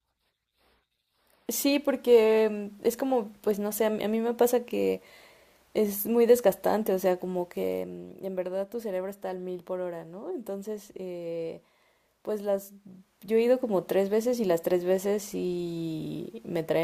Sí, porque mm, es como, pues no sé, a mí, a mí me pasa que es muy desgastante, o sea, como que mm, en verdad tu cerebro está al mil por hora, ¿no? Entonces, eh, pues las, yo he ido como tres veces y las tres veces y me traen